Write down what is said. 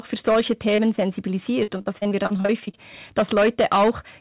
für solche Themen sensibilisiert. Und da sehen wir dann häufig, dass Leute auch